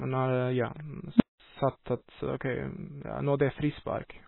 Men har, ja, sagt at OK, ja, nå det er frispark.